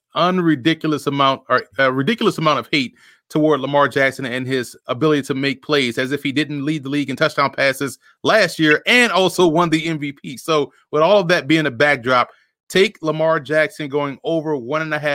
unridiculous amount or a ridiculous amount of hate toward Lamar Jackson and his ability to make plays as if he didn't lead the league in touchdown passes last year and also won the MVP. So, with all of that being a backdrop, take Lamar Jackson going over one and a half